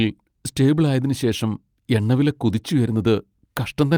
stable ആയതിനു ശേഷം എണ്ണവില കുതിച്ചുയരുന്നത് കഷ്ടം